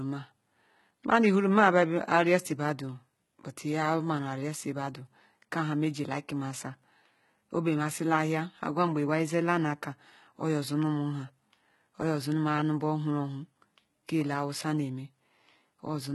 merama manu ihurum ma are sa badu but gamaru anga badu ka ha meji lilamaja obimasega oghea mbe iwai zila nuka oyor zanum oha oyor za num ana borharo hor ke ebe Hausa be me ozunuya